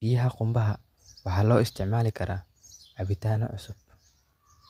Biyaha qumbaha waxaa loo isticmaali karaa cabitaan qabow.